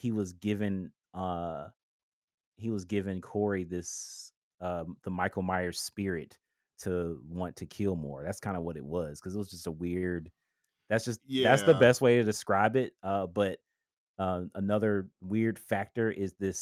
he was given uh he was given Corey this um the Michael Myers spirit to want to kill more. That's kind of what it was because it was just a weird. That's just yeah. that's the best way to describe it. Uh, but uh, another weird factor is this